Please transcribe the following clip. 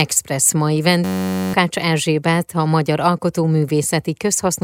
Express mai vendége Takács Erzsébet, a Magyar Művészeti Közhasznú